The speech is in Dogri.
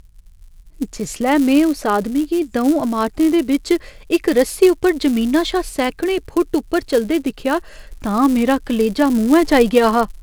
जिसलै में उस आदमी गी द'ऊं अमारतें दे बिच्च इक रस्सी उप्पर जमीना शा सैकड़ें फुट्ट उप्पर चलदे दिक्खेआ तां मेरा कलेजा मुहैं च आई गेआ हा।